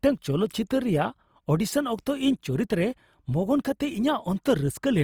ᱢᱤᱫᱴᱟᱝ ᱪᱚᱞᱚᱛᱪᱤᱛᱟᱹᱨ ᱨᱮᱭᱟᱜ ᱚᱰᱤᱥᱚᱱ ᱚᱠᱛᱚ ᱤᱧ ᱪᱚᱨᱤᱛᱨᱮ ᱢᱚᱜᱚᱱ ᱠᱟᱛᱮ ᱤᱧᱟᱜ ᱚᱱᱛᱚᱨ ᱨᱟᱹᱥᱠᱟᱹ